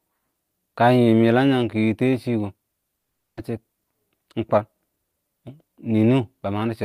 kə ɪng yɪɪm yɪləng shən kɪ məng tɔ yɛ shɪ kɔ, bənɛshɛ ɪng kɔɔn, nɪ nɔ bə məng dɔ